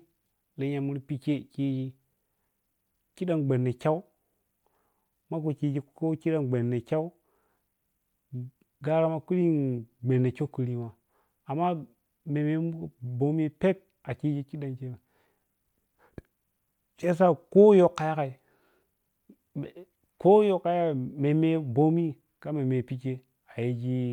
lenya murpi khei khiji khidan gwanne kyau makhu khiji khi makhu khiji khida gwanne kyau garama khui gwanne khukuri ma amma bomi phep a khiji khiɗan khema shiyasakho yoh kha yagai kho yoh kha yagai meme bomi kha meme pikhei a yiji